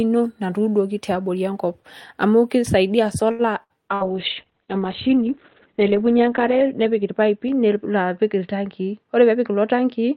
ino natuuduoki tiabori enkop amu kisaidia solar awosh emashini nailepunye enkare nepik irpaipi nelo apik iltankii, ore pee epik kulo tankii